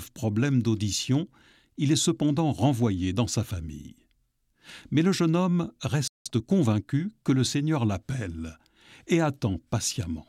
problèmes d'audition, il est cependant renvoyé dans sa famille. Mais le jeune homme reste convaincu que le Seigneur l'appelle et attend patiemment.